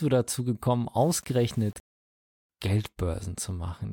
du dazu gekommen, ausgerechnet Geldbörsen zu machen?